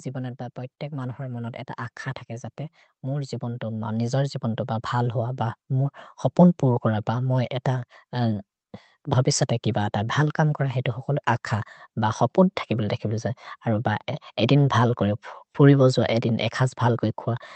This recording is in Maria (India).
जिबनत् ब पैतेक् मनोहर् मोनत् ऐत अख थके जते मुर् जिबन्तो म निजर् जिबन्तो ब भल् होअ ब हपुन् पुर् कोर ब मोइ ऐत भबिस तकि ब ऐत भल् कम् कोर हेतु होकोलु अख ब हपुन् थके बिल तके बिल जते अरो ब एदिन् भल् कोरे, पुरि बोजुअ एदिन् एखस् भल् कोए कुअ